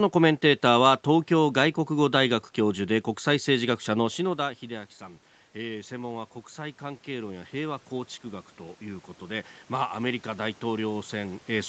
のコメンテーターは、東京外国語大学教授で国際政治学者の篠田秀明さん。えー、専門は国際関係論や平和構築学ということで、まあ、アメリカ大統領選、えー、そして